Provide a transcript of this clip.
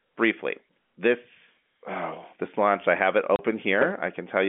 briefly. This oh, this launch, I have it open here. I can tell you